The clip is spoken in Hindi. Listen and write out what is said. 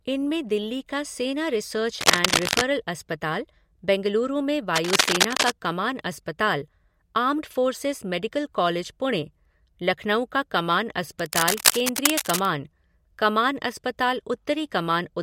इनमें दिल्ली का सेना रिसर्च एंड रेफरल अस्पताल, बैंगलुरू में वायुसेना का कमान अस्पताल, armed forces medical college Pune, Lucknow का कमान अस्पताल केंद्रीय कमान, कमान अस्पताल उत्तरी कमान